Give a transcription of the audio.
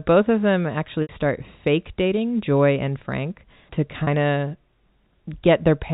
both of them actually start fake dating Joy and Frank to kind of get their